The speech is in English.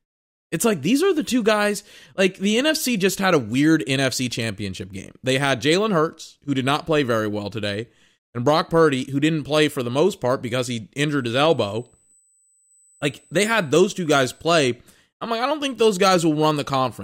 It's like these are the two guys. Like the NFC just had a weird NFC championship game. They had Jalen Hurts, who did not play very well today, and Brock Purdy, who didn't play for the most part because he injured his elbow. Like they had those two guys play. I'm like, I don't think those guys will run the conference